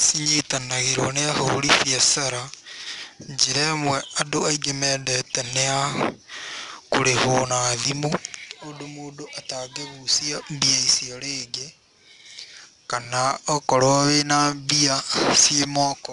cinyitanagĩrwo nĩ ahũri biacara: njĩra ĩmwe andũ aingĩ mendete nĩ ya kũrĩhwo na thimũ ũndũ mũndũ atangĩgucia mbia icio rĩngĩ, kana okorwo wĩna mbia ciĩ moko